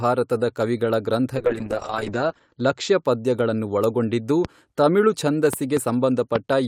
ಕವಿಗಳ ಗ್ರಂಥಗಳಿಂದ ಆಯ್ದ ಲಕ್ಷ್ಯ ಪದ್ಯಗಳನ್ನು ಒಳಗೊಂಡಿದ್ದು ತಮಿಳು ಛಂದಸ್ಸಿಗೆ ಸಂಬಂಧಪಟ್ಟ